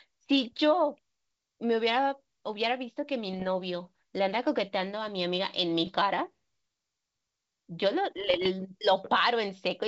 si yo me hubiera, hubiera visto que mi novio le anda coqueteando a mi amiga en mi cara, yo lo, le- lo paro en seco